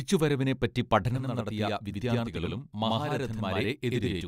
തിരിച്ചുവരവിനെ പറ്റി പഠനം നടത്തിയ വിദ്യാർഥികളും മഹാരഥൻമാരെ എതിരേറ്റു